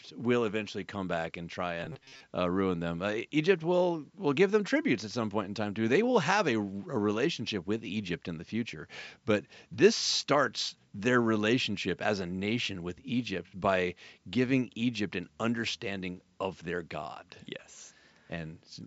will eventually come back and try and uh, ruin them. Uh, Egypt will will give them tributes at some point in time too. They will have a, a relationship with Egypt in the future, but this starts their relationship as a nation with Egypt by giving Egypt an understanding of their God. Yes. And